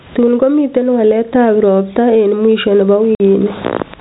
tun komiten walet ab ropta en wisho nebo wigini